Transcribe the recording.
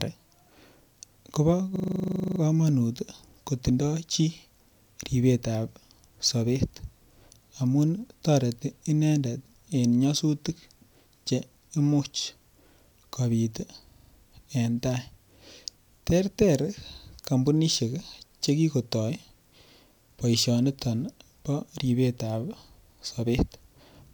ko nyolu kotindoi chi ripetab sapet amun toreti inendet en nyasutik Che Imuch kobit en tai terter kampunisiek Che kigotoi boishanito bo ribetab sapet